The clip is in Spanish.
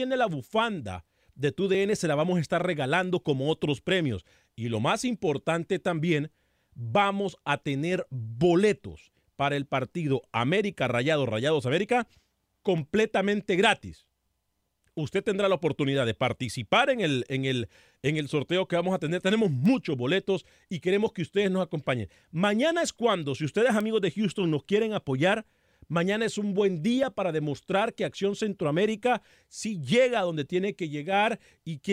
tiene la bufanda de TUDN, se la vamos a estar regalando como otros premios. Y lo más importante también, vamos a tener boletos para el partido América Rayados Rayados América completamente gratis usted tendrá la oportunidad de participar en el, el, en el sorteo que vamos a tener. Tenemos muchos boletos y queremos que ustedes nos acompañen. Mañana es cuando, si ustedes amigos de Houston nos quieren apoyar, mañana es un buen día para demostrar que Acción Centroamérica sí llega a donde tiene que llegar y que